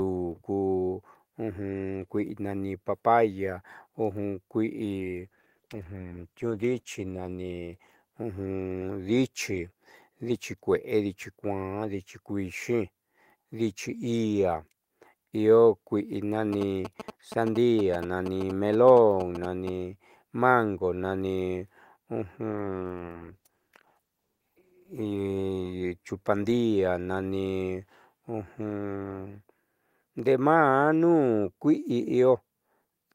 ku kui'i nani papaya kui'i niuudiichikue'e dichi kuaan dichi kuixidichi i'ia io kui'i nani sandia nani malón nani mango nani chupandíaa nani ndee maa nuun kuii io